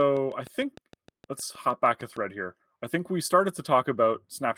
So I think let's hop back a thread here. I think we started to talk about